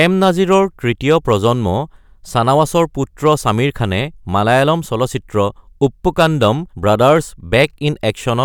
নাজিৰৰ তৃতীয় প্ৰজন্ম চানৱাছৰ পুত্ৰ শামীৰ খানে মালয়ালম চলচিত্ৰ Uppukandam brothers back in action